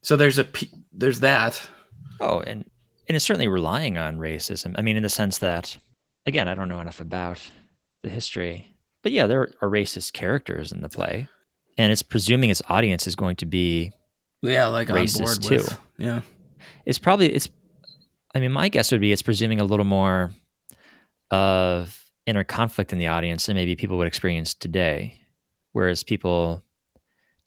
So there's a there's that. Oh, and and it's certainly relying on racism. I mean, in the sense that, again, I don't know enough about the history, but yeah, there are racist characters in the play and it's presuming its audience is going to be yeah like racist too with, yeah it's probably it's i mean my guess would be it's presuming a little more of inner conflict in the audience than maybe people would experience today whereas people